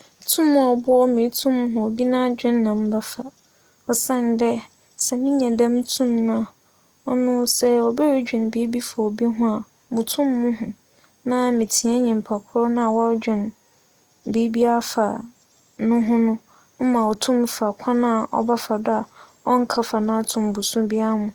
Tum a ͻboa ma itum ihu obi n'adwen na mebɛfa osiandɛ sɛ menya dɛm tum no a, ͻno sɛ obi rodwen biribi fa obi ho a, mutum muhu na metsia nyimpa kor no a wͻrodwen biribi afa no ho no mma otum fa kwan a ͻbɛfa do a ͻnnkɛfa no ato mbusu biara mu.